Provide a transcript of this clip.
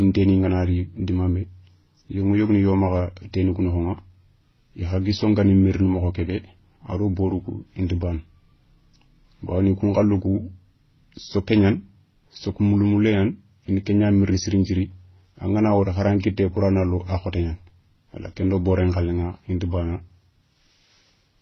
téénin gana ri dimanbé, yéliηu yogoni yo makha tééni kou nokhoηa, i kha gui sonkani kou mirini mokho kébé ado borou kou inta bana, bawoni koun khalou kou soké gnani, sokké moulé moulé gnaani ini kégna mirini sirinthirinthiri anga na wori hara nkité ké pourana lo a khoté gnani kendo borén nkhalé inta bana.